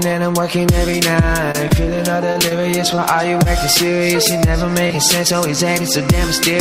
and I'm working every night Feeling all delirious, why are you acting serious? You're never making sense, always acting so damn mysterious